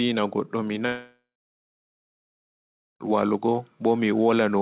fina goɗɗo minana waalugo ɓo mi wola